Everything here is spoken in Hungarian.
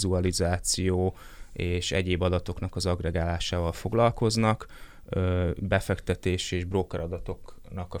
adatvizualizáció és egyéb adatoknak az agregálásával foglalkoznak, befektetés és brókeradatoknak a